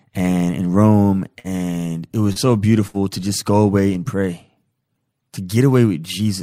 and in Rome, and it was so beautiful to just go away and pray to get away with